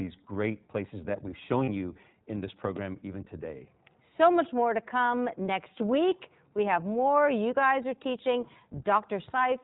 these great places that we've shown you in this program even today. So much more to come next week. We have more. You guys are teaching. Dr. Seif